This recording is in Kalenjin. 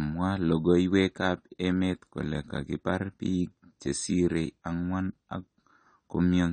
kamwa logoiwek ap emet kole kakipar piig chesire angwan ak koumianso